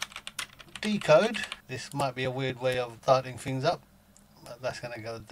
decode. This might be a weird way of starting things up, but that's going to go